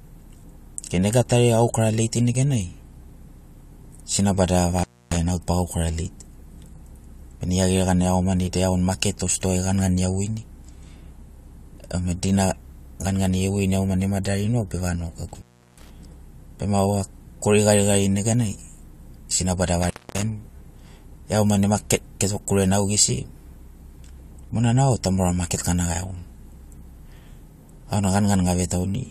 okei nega tari agaukara leitini neganai sinabada avaga ribaiani au bagaukara leitini. Gia geregana iagomani beiagoni maketi o stoai ganigani eavoini gama dina ganiganiri evoini iagomani ema darini vau bevaga nogaguni. Bema au akori garigarini neganai sinabada avaga ribaiani eiagomani ema keto kureni au gesi monana vau maketi gana gaiagoni. Monai ganigani gavetauni,